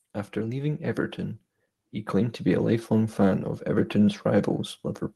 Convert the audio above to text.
After leaving Everton, he claimed to be a lifelong fan of Everton's rivals Liverpool.